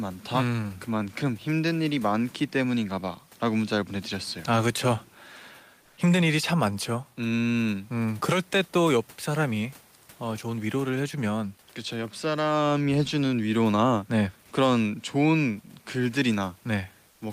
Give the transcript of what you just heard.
많다. 음. 그만큼 힘든 일이 많기 때문인가봐. 라고 문자를 보내드렸어요. 아 그렇죠. 힘든 일이 참 많죠. 음, 음 그럴 때 또 옆 사람이 어, 좋은 위로를 해주면 그렇죠. 옆 사람이 해주는 위로나 네. 그런 좋은 글들이나 네. 뭐